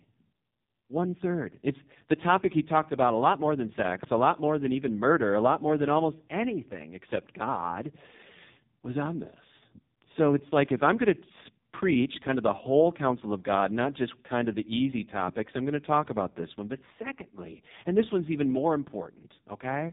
One third. It's the topic he talked about a lot more than sex, a lot more than even murder, a lot more than almost anything except God was on this. So it's like if I'm going to preach kind of the whole counsel of God, not just kind of the easy topics. I'm going to talk about this one. But secondly, and this one's even more important, okay?